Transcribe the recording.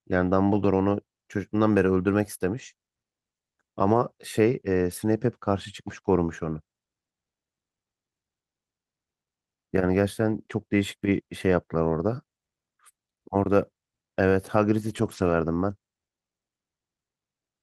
Yani Dumbledore onu çocukluğundan beri öldürmek istemiş. Ama şey e, Snape hep karşı çıkmış korumuş onu. Yani gerçekten çok değişik bir şey yaptılar orada. Orada evet Hagrid'i çok severdim ben.